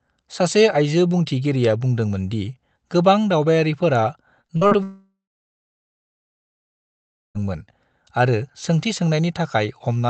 सासे आइजो बुंथिगिरिया बुंदोंमोन दि गोबां दावबायारिफोरा नर्थवेस्ट दिहुनजादोंमोन आरो सोंथि सोंनायनि थाखाय हमनानै